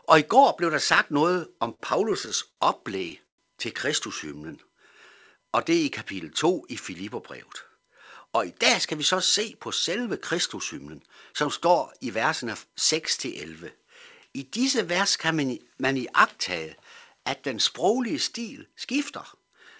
Og i går blev der sagt noget om Paulus' oplæg til Kristushymnen, og det er i kapitel 2 i Filipperbrevet. Og i dag skal vi så se på selve Kristushymnen, som står i versene 6-11. I disse vers kan man, man iagtage, at den sproglige stil skifter –